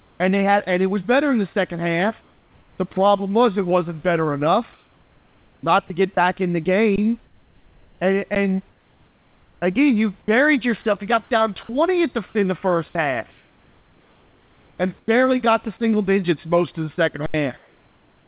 And they had and it was better in the second half. The problem was it wasn't better enough not to get back in the game. And and again, you buried yourself. You got down 20 the, in the first half and barely got to single digits most of the second half.